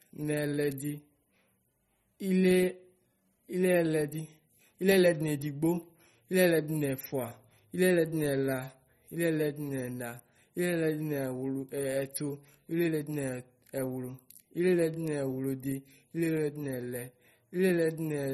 nɛlɛdi, iliɛiliɛlɛdi, iliɛlɛdi nedigbo, iliɛlɛdi nɛfua, iliɛlɛdi nɛla, iliɛlɛdi nɛna, iliɛlɛdi nɛwlu, ɛtu, iliɛlɛdi nɛtu, iliɛlɛdi nɛwlu, iliɛlɛdi nɛwludi, iliɛlɛdi nɛlɛ, iliɛlɛdi nɛ